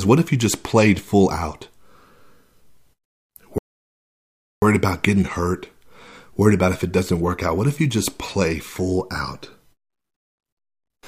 What if you just played full out? Worried about getting hurt, worried about if it doesn't work out. What if you just play full out?